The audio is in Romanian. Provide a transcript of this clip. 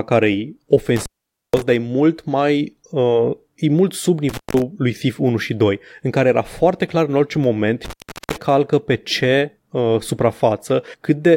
care e ofensiv dar e mult mai... Uh, e mult sub nivelul lui Thief 1 și 2, în care era foarte clar în orice moment calcă pe ce uh, suprafață, cât de,